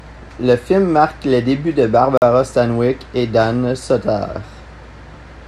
Le film marque les débuts de Barbara Stanwyck et d'Ann Sothern.